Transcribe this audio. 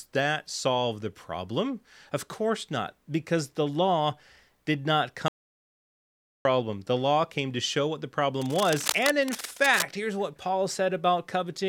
that solve the problem? Of course not, because the law did not come problem. The law came to show what the problem was. And in fact, here's what Paul said about coveting